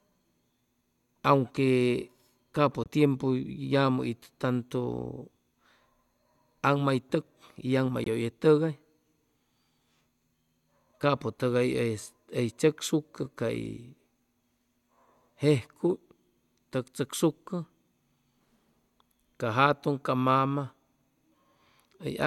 aunque capʉ tiempu yamʉ itʉ tantu anmaytʉg y aŋmayʉye tʉgay capʉ tʉgay hʉy tzʉcsucʉ cay jejcuy tʉk chʉcsucʉ ca jatʉŋ, ca mama hʉy